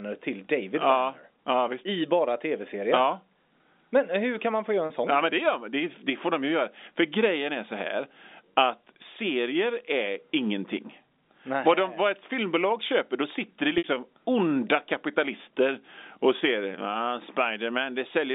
till David ja, Banner. Ja, I bara tv-serien. Ja. Men hur kan man få göra en sån? Ja, men det, gör, det, det får de ju göra. För grejen är så här att serier är ingenting. Vad, de, vad ett filmbolag köper, då sitter det liksom onda kapitalister och ser ah, Spiderman, det säljer